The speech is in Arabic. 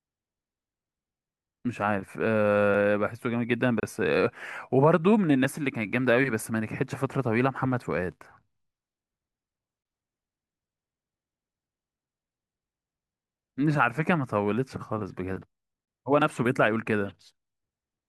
مش عارف آه بحسه جامد جدا بس آه وبرضه من الناس اللي كانت جامدة أوي بس ما نجحتش فترة طويلة محمد فؤاد مش على فكرة ما طولتش خالص بجد هو نفسه بيطلع يقول كده